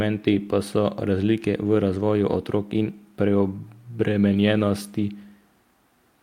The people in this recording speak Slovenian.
argumenti pa so razlike v razvoju otrok in preobremenjenost